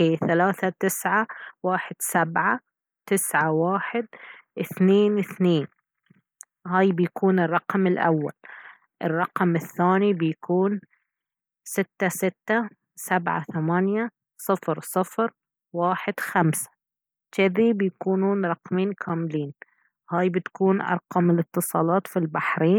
ثلاثة تسعة واحد سبعة تسعة واحد اثنين اثنين هاي بيكون الرقم الأول الرقم الثاني بيكون ستة ستة سبعة ثمانية صفر صفر واحد خمسة جذي بيكونون رقمين كاملين هاي بكون ارقام الإتصالات في البحرين